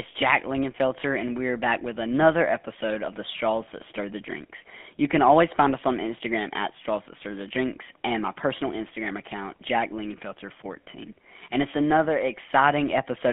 it's Jack Lingenfelter, and we're back with another episode of the Straws That Stir the Drinks. You can always find us on Instagram at Straws That Stir the Drinks and my personal Instagram account, Jack Lingenfelter14. And it's another exciting episode